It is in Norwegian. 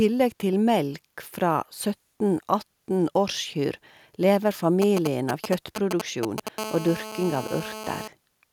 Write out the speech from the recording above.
tillegg til melk fra 17- 18 årskyr, lever familien av kjøttproduksjon og dyrking av urter.